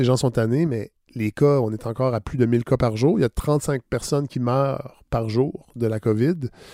gens sont tannés, mais les cas, on est encore à plus de 1000 cas par jour. Il y a 35 personnes qui meurent par jour de la COVID.